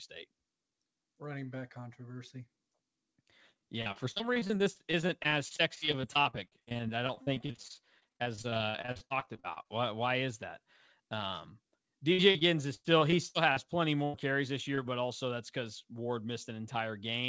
State. Running back controversy. Yeah, for some reason this isn't as sexy of a topic, and I don't think it's as uh, as talked about. Why, why is that? Um, DJ Gins is still he still has plenty more carries this year, but also that's because Ward missed an entire game.